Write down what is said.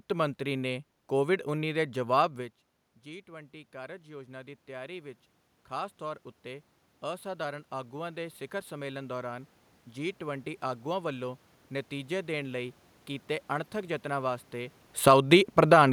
ਮੰਤਰੀ ਨੇ ਕੋਵਿਡ ਉੱਨੀ ਦੇ ਜਵਾਬ ਵਿੱਚ ਜੀ ਟਵੰਟੀ ਕਾਰਜ ਯੋਜਨਾ ਦੀ ਤਿਆਰੀ ਵਿੱਚ ਖਾਸ ਤੌਰ ਉੱਤੇ ਅਸਾਧਾਰਨ ਆਗੂਆਂ ਦੇ ਸਿਖ਼ਰ ਸੰਮੇਲਨ ਦੌਰਾਨ ਜੀ ਟਵੰਟੀ ਆਗੂਆਂ ਵੱਲੋਂ ਨਤੀਜੇ ਦੇਣ ਲਈ ਕੀਤੇ ਅਣਥੱਕ ਜਤਨਾਂ ਵਾਸਤੇ ਸਊਦੀ ਪ੍ਰਧਾਨਗੀ